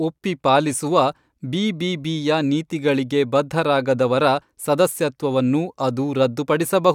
ಒಪ್ಪಿ ಪಾಲಿಸುವ ಬಿಬಿಬಿಯ ನೀತಿಗಳಿಗೆ ಬದ್ಧರಾಗದವರ ಸದಸ್ಯತ್ವವನ್ನು ಅದು ರದ್ದುಪಡಿಸಬಹುದು